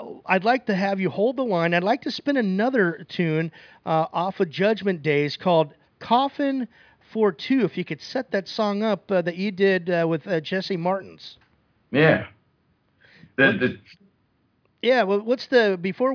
I'd like to have you hold the line. I'd like to spin another tune uh, off of Judgment Days called "Coffin for Two. If you could set that song up uh, that you did with Jesse Martins. Yeah. The, the, yeah, well, what's the before